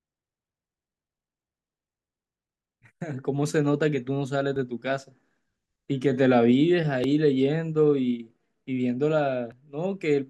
cómo se nota que tú no sales de tu casa y que te la vives ahí leyendo y, y viendo la, ¿no? que el